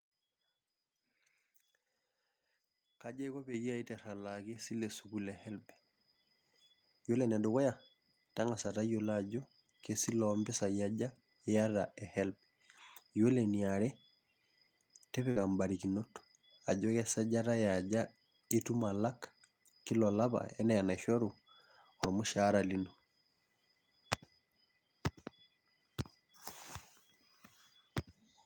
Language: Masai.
Kaja aiko pangasa aiteru alakiesile esukul e HELB ,ore enedukuya na kangasa ayiolo ajo kesile ompisaibaja iata e HELB ore eniare tipika mbarikinot ajo kesajata eaja itum alak kila olapa ana enaishoru ormushara lino.